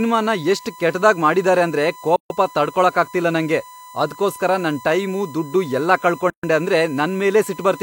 ಸಿನ್ಮಾನ ಎಷ್ಟ್ ಕೆಟ್ದಾಗ್ ಮಾಡಿದಾರೆ ಅಂದ್ರೆ ಕೋಪ ತಡ್ಕೊಳಕ್ಕಾಗ್ತಿಲ್ಲ ನಂಗೆ. ಅದ್ಕೋಸ್ಕರ ನನ್ ಟೈಮು, ದುಡ್ಡು ಎಲ್ಲ ಕಳ್ಕೊಂಡೆ ಅಂದ್ರೆ ನನ್ಮೇಲೇ ಸಿಟ್ಟ್ ಬರ್ತಿದೆ.